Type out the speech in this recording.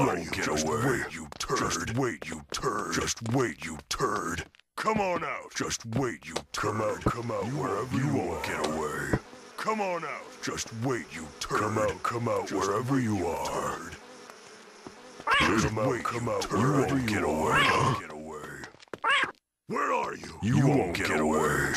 won't you? get just away. Wait, you turd. Just wait, you turd. Just wait, you turd. Come on out. Just wait, you turd. Come out, come out. You wherever you, you won't are. get away. Come on out. Just wait, you turd. Come out, come out. Just wherever you, you are. Just come wait, out, come out. Turd. You get away. Get away. Where are you? You, you won't, won't get, get away. away.